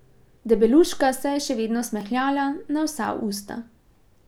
Debeluška se je še vedno smehljala na vsa usta.